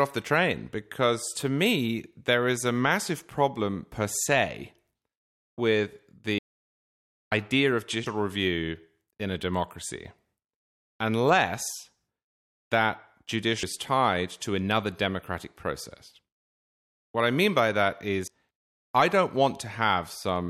off the train because to me, there is a massive problem per se with the idea of ju- review in a democracy, unless that judicial is tied to another democratic process. What I mean by that is, I don't want to have some